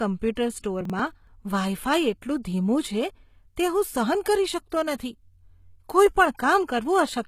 Computer સ્ટોરમાં wifi એટલું ધીમું છે તે હું સહન કરી શકતો નથી. કોઈ પણ કામ કરવું અશક્ય